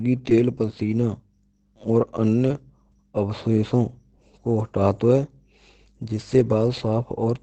ki tel pasina aur anya avsheshon ko hatato h jisse bal saf aur